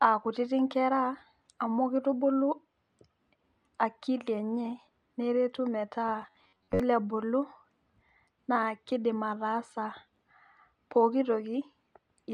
aa kuti nkera anu kitubulu akili yiolo ebulu na kidim ataasa pookitoki